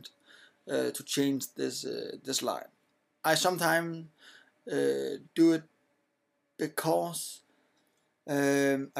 uh, to change this uh, this line. I sometimes uh, do it because um, I